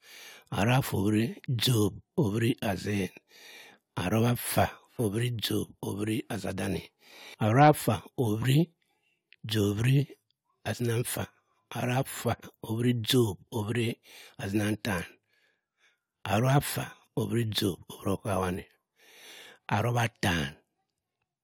orupafaa ohwiri johb ohwiri azen arupafaa ohwiri johb azathany arupafaa ohwiri johb wiri-azanafaa arupafaa ohwiri johb oruwokawanu anipatcom